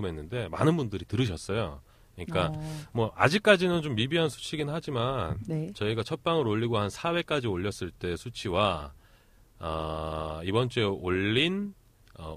궁금했는데, 많은 분들이 들으셨어요. 그러니까 어. 뭐 아직까지는 좀 미비한 수치긴 하지만 네. 저희가 첫 방을 올리고 한 4회까지 올렸을 때 수치와 아, 이번 주에 올린 어,